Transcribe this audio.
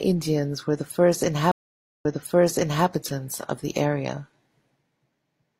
Indians were the first inhabitants of the area.